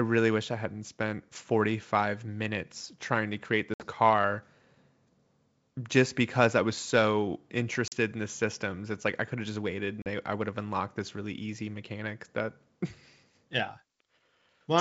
really wish I hadn't spent 45 minutes trying to create this car just because I was so interested in the systems. It's like I could have just waited and they I would have unlocked this really easy mechanic that Yeah. Well,